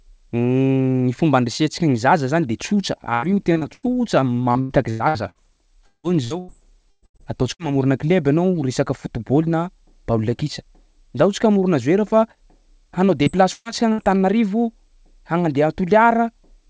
Ny fomba andrisihantsika gny zaza zany de tsotsa ary io tena tsotsa mamitaky zaza. Voalohany zao atoantsika hoe mamorona club ianao resaka foot bôly na baolina kitra, ndao tsika amorona jour fa hanao déplacement atsika agn'Antananarivo, hagnandeha a Toliara